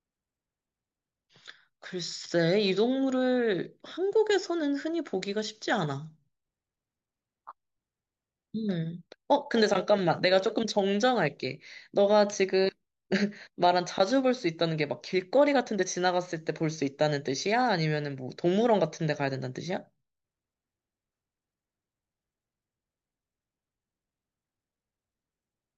글쎄, 이 동물을 한국에서는 흔히 보기가 쉽지 않아. 음. 어, 근데 잠깐만. 내가 조금 정정할게. 너가 지금 말한 자주 볼 수 있다는 게 막 길거리 같은 데 지나갔을 때 볼 수 있다는 뜻이야? 아니면은 뭐 동물원 같은 데 가야 된다는 뜻이야?